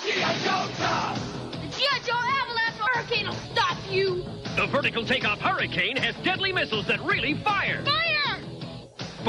G.I. Joe Avalanche Hurricane will stop you. The vertical takeoff Hurricane has deadly missiles that really fire. Fire!